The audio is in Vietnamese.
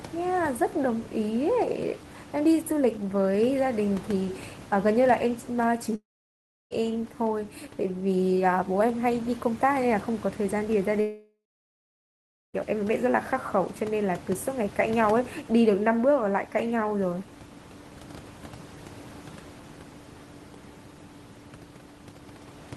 yeah, rất đồng ý ấy. Em đi du lịch với gia đình thì à, gần như là em chỉ- mà chỉ em thôi. Tại vì à, bố em hay đi công tác nên là không có thời gian đi với gia đình kiểu em với mẹ rất là khắc khẩu cho nên là cứ suốt ngày cãi nhau ấy. Đi được 5 bước là lại cãi nhau